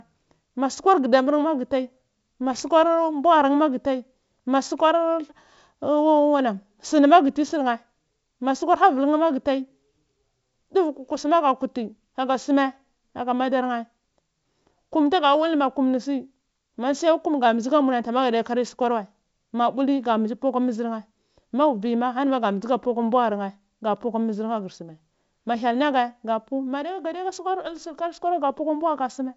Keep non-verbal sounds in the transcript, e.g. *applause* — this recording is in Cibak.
ma skwar gdambu ma gtai ma skwar mbuhar nae ma gtai ma skwar *hesitation* sini ma gti sr nae ma skwar hargrnae ma gtati dvu kukustima ga puti ga same kaka madarnae kum tga wul ni makuni si mand siyaka kumni gambai ka munanta magadiyaka karir skwar wae ma buli gambzi pu akwa mzarnae magbwui ko ahani ma gamzi ka puakwa mbubar nae gap u kwa mzarnae agr same ma hyal naga ga same ka karir skwar gapukwar ambuha ga same.